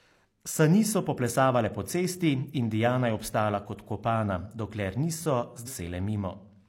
Sani so poplesavale po cesti in diana je obstala kot vkopana, dokler niso zdrsele mimo.